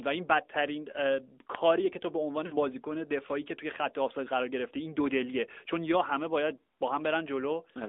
و این بدترین کاریه که تو به عنوان بازیکن دفاعی که توی خط آفساید قرار گرفتی این دو دلیه چون یا همه باید با هم برن جلو